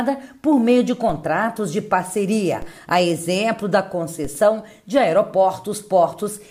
por meio de contratos de parceria, a exemplo da concessão de aeroportos, portos